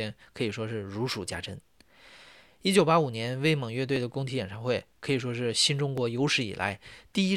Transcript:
迁可以说是如数家珍。1985年威猛乐队的工体演唱会。可以说是新中国有史以来第一